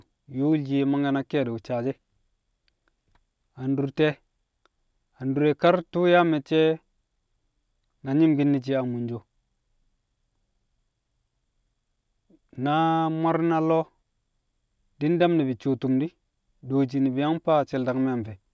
yu̱u̱l shiye, mangke̱ na ke̱e̱di̱ saashi̱ e̱, a ndur te̱e̱, a ndure kar tu̱u̱ yaa me̱cce̱ na nyi̱mki̱n ne̱ shiye a munjo. Na mwari̱n a lo̱o̱ di̱ ndam ni̱bi̱ cuwo tu̱m di̱, dooji ni̱bi̱ cuwo tu̱m di̱, dooji nu̱bi̱ yang faa she̱l- dangme̱ mfe̱?